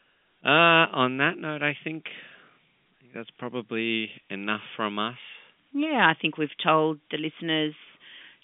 Uh, on that note, I think, I think that's probably enough from us. Yeah, I think we've told the listeners,